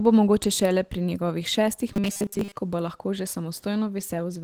bo mogoče šele pri njegovih šestih mesecih, ko bo lahko že samostojno visel z